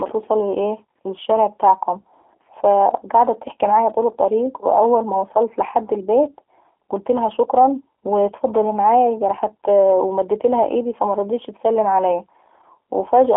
توصلي اهي للشارع ابتاعكم. وفضت تحكي معاية طول الطريق فاول ما وصلت لحد البيت قلتلها شكرا واتفضلي معاية ومدتلها ايدي فمرضيتش تسلم عليي، وفجأة